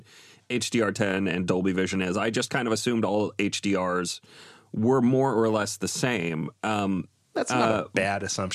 HDR10 and Dolby Vision is. I just kind of assumed all HDRs were more or less the same. Um, that's not uh, a bad assumption.